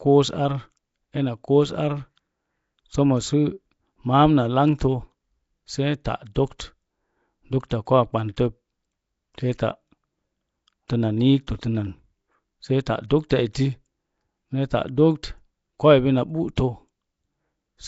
koos ar ena koos ar sommo səmam na langto see ta' dokt dokta kowa ɓantət see ta’ dəna niig totənan see ta’ dokta eti eta’ dokt kouwebi na ɓutə